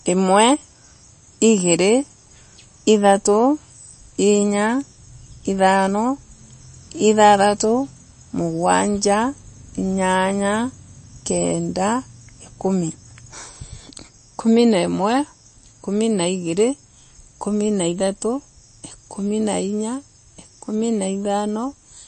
imwe. igiri. ithatu. inya. ithano. ithathatu. mugwanja. inyanya. ikumi. ikumi na imwe. ikumi na igiri. ikumi na ithatu. ikumi na inya. ikumu na ithano.